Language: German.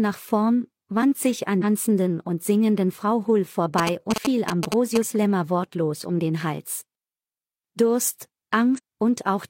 nach vorn, wand sich an tanzenden und singenden Frau Hull vorbei und fiel Ambrosius Lämmer wortlos um den Hals. Durst, Angst und auch